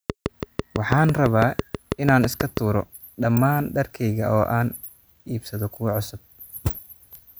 Waxaan rabaa inaan iska tuuro dhammaan dharkayga oo aan iibsado kuwo cusub